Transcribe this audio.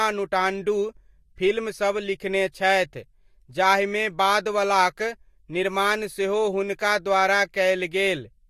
नूटाण्डु फिल्मसब लिखने छथि, जाहिमे बादवलाक निर्माण सेहो हुनका द्वारा कयल गेल।